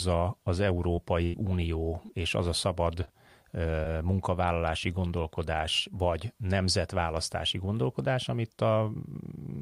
hozza az Európai Unió és az a szabad ö, munkavállalási gondolkodás, vagy nemzetválasztási gondolkodás, amit a